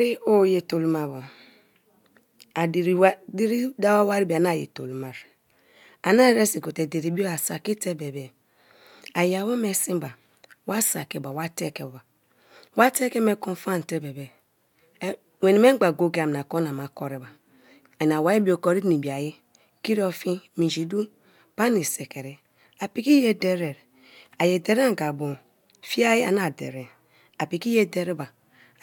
o ye tolomabo a diri wari dawo wari bio ani aye toloma ani eresi gote deck bio a saki te bebe ia wome siba wa saki ba wa teke ba wa teke me kon fan te bebe e weni mem gba go-go anna kon na ma karriba ina wari bio kori na ibian kori ofion minji du pani sikiro. A piki ye derie aye derie ba aye me dereianga bu fiiai ani aderai a piki ye dere ba